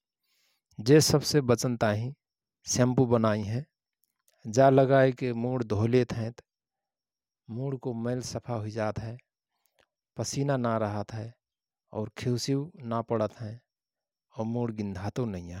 जे सवसे बचनताहिं शैम्पु बनाई हयं । जा लगाएके मूण धोय लेतहयंत मूणको मैल सफा हुइजात हय पसिना ना रहत हय और खिउसिऔ ना पणत हयं और मूण गिन्धातौ नैयां